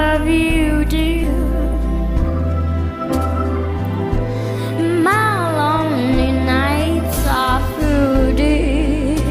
of you.